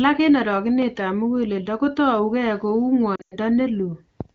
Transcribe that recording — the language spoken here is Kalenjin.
Alak eng' arogenetab muguleldo kotouge kou ng'wonindo neloo